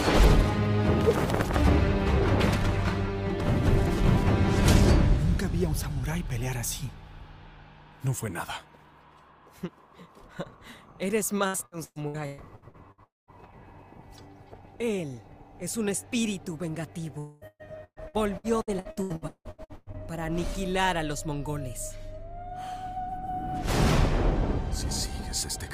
Nunca vi a un samurái pelear así. No fue nada. Eres más que un samurái. Él es un espíritu vengativo. Volvió de la tumba para aniquilar a los mongoles. Si sigues este